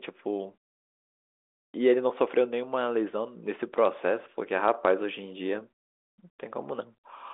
tipo. e ele não sofreu nenhuma lesão nesse processo, porque, rapaz, hoje em dia não tem como não.